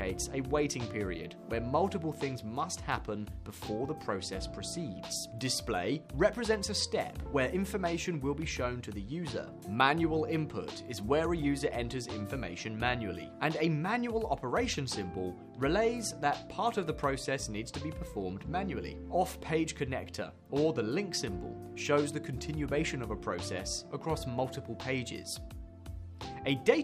indicates a waiting period where multiple things must happen before the process proceeds. Display represents a step where information will be shown to the user. Manual input is where a user enters information manually, and a manual operation symbol relays that part of the process needs to be performed manually. Off-page connector, or the link symbol, shows the continuation of a process across multiple pages. A